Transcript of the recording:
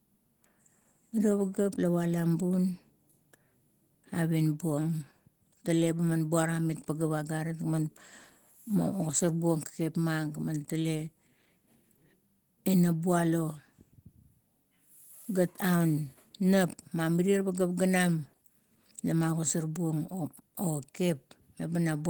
merio pageap, la walam bun, "avienbuong", tale baman buaram it pageap agarit, gaman ogasar buong kekep ma, gaman tale inabualo gat un, nap mamirie pageap ganam lamagosor buong o kekep, ba ina gat